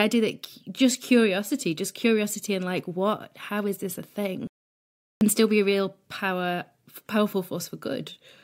idea that just curiosity just curiosity and like what how is this a thing can still be a real power powerful force for good